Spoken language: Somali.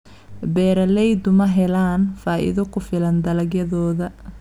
Beeraleydu ma helaan faa'iido ku filan dalagyadooda.